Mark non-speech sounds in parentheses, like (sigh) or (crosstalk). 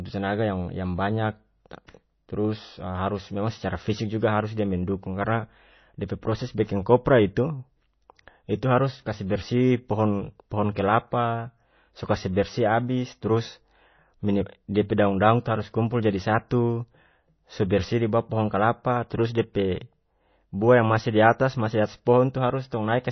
butuh tenaga yang-yang banyak trus harus memang secara fisik juga harus dia mendukung karena dia pe proses bekeng kopra itu-itu harus kase bersih pohon-pohon kelapa so kase bersih abis trus (unintelligible) dia pe daun daun tu harus kumpul jadi satu se bersih di bawa pohon kalapa trus dia pe buah yang masih di atas masih atas pohon tu harus tong nae